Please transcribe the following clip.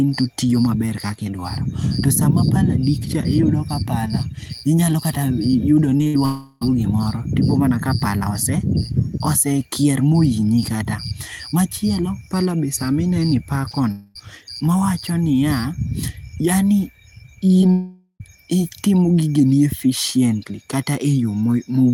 to otiyo maber kaka idwaro. To sama pala dikcha iyudo ka pala inyalo kata yudo ni idwa go gimoro, ipo mana ka pala ose kier mohinyi. Machielo pala be sama ineno ipakono, awacho niya, yaani in itimo gigeni efficiently kata eyo